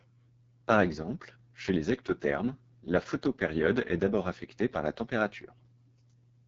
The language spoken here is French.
Par exemple, chez les ectothermes la photopériode est d’abord affectée par la température.